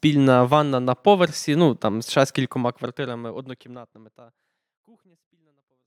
спільна ванна на поверсі. Ну там ще з кількома квартирами однокімнатними та кухня спільна на поверсі.